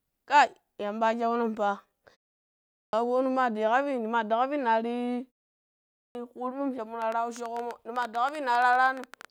kai yamba a shunon pa abonoh ma da kaɓɓi nima da kaɓi naryuii kuri non sha munu aru wucho komo ni ma di kabbi nar haranim,